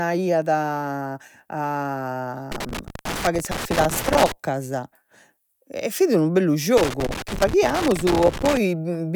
allenaiat a fagher sas filastroccas, e fit unu bellu giogu chi faghiamus, e poi bi